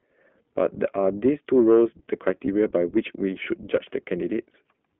but the are these two roles the criteria by which we should judge the candidates